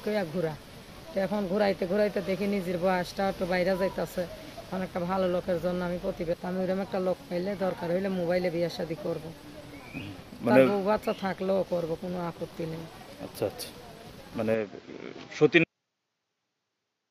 কইয়া ঘুরা তো এখন ঘুরাইতে ঘুরাইতে দেখি নিজের বয়সটা একটু বাইরে যাইতেছে এখন একটা ভালো লোকের জন্য আমি প্রতিবেদ আমি ওইরকম একটা লোক পাইলে দরকার হইলে মোবাইলে বিয়ে শাদি করবো মানে বাচ্চা থাকলেও করবো কোনো আপত্তি নেই আচ্ছা আচ্ছা মানে সতীন